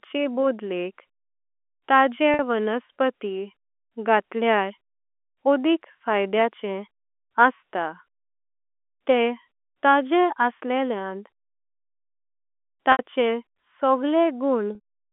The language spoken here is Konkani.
बोडल्या थांयचे वनस्पती घातल्यार अधिक फायचाचो। अस्तां ते थांयचे असलईं तांचे सगले गुण